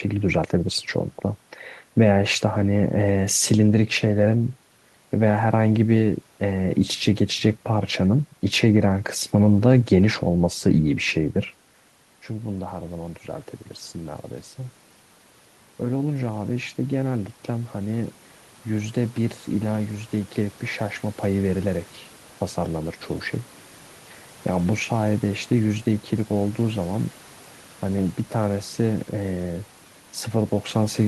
şekilde düzeltebilirsin çoğunlukla. Veya işte hani e, silindirik şeylerin veya herhangi bir e, iç içe geçecek parçanın içe giren kısmının da geniş olması iyi bir şeydir. Çünkü bunu da her zaman düzeltebilirsin neredeyse. Öyle olunca abi işte genellikle hani yüzde bir ila yüzde ikilik bir şaşma payı verilerek tasarlanır çoğu şey. Yani bu sayede işte yüzde ikilik olduğu zaman Hani bir tanesi eee 0.98